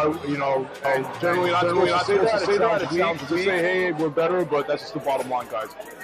I, you know, and generally not supposed to say that. It sounds weak to say, hey, we're better, but that's just the bottom line, guys.